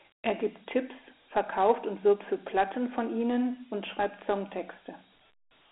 Er gibt Tipps, verkauft und wirbt für Platten von ihnen und schreibt Songtexte.